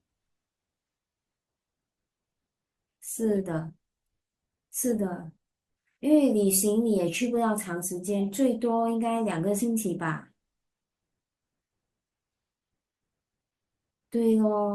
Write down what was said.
是的，是的，因为旅行你也去不了长时间，最多应该两个星期吧。对咯，